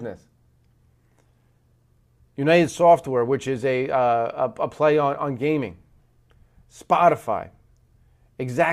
business. Unity Software, which is a, uh, a, play on, on gaming, Spotify, Exact